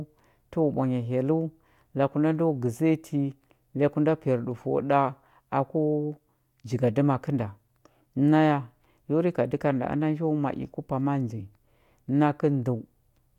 təwa ɓwanya hyelləu laku nda ndo gəziya ti laku nda piyarɗufəu ɗa aku jigadəma kənda naya yo rika dəkar nda ənda njo ma i ku pama nji nakə ndəu